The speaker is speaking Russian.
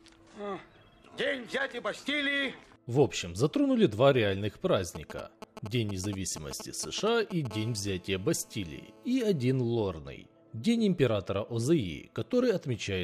День дяди Бастилии! В общем, затронули два реальных праздника – День независимости США и День взятия Бастилии, и один лорный – День императора Озеи, который отмечается